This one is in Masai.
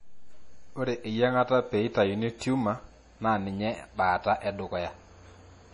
Ore eyiangata peitayuni tumor naa ninye bataa edukuya.